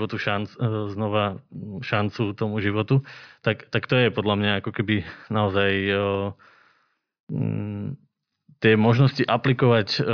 životu šanc, znova šancu tomu životu, tak, tak to je podľa mňa ako keby naozaj tie možnosti aplikovať e,